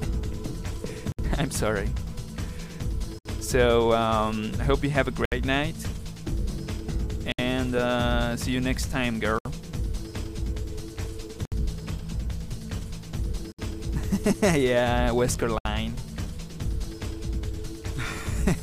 I'm sorry. So um, I hope you have a great night. And uh, see you next time, girl. yeah, West Carolina.